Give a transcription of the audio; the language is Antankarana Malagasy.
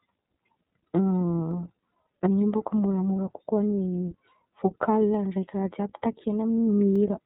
zavaman̈eno feky e, fôtiny mihira io zen̈y ten̈a ta-takian̈a amin̈any kôdy